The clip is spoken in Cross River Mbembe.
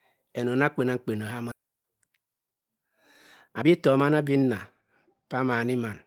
enorna yani ohana fe.